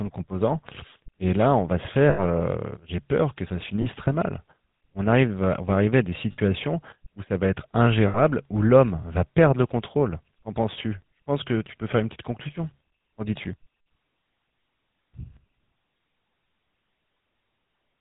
de composants. Et là, on va se faire, euh, j'ai peur que ça se finisse très mal. On arrive, à- on va arriver à des situations où ça va être ingérable, où l'homme va perdre le contrôle. Qu'en penses-tu? Je pense que tu peux faire une petite conclusion. Qu'en dis-tu?